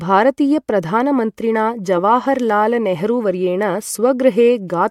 भारतीयप्रधानमन्त्रिणा जवाहरलालनेहरूवर्येण स्वगृहे